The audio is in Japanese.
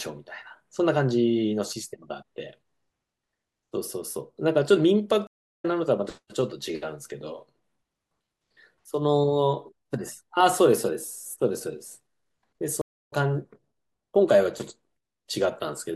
しょうみたいな、そんな感じのシステムがあって、そうそうそう。なんかちょっと民泊なのとはまたちょっと違うんですけど、その、あ、そうです、そうです、そうです、そうです。で、そ感今回はちょっと違ったんですけ